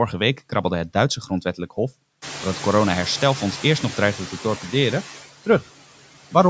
vorige week krabbelde het Duitse grondwettelijk hof dat het corona eerst nog dreigde te torpederen, terug. Waarom?